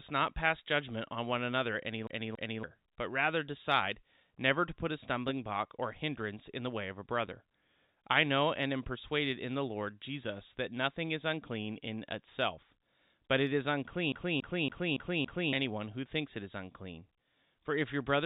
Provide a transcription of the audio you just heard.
us not pass judgment on one another any longer, but rather decide never to put a stumbling block or hindrance in the way of a brother. I know and am persuaded in the Lord Jesus that nothing is unclean in itself but it is unclean anyone who thinks it is unclean. For if your brother